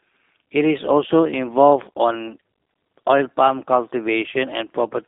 it is also involved on oil palm cultivation and property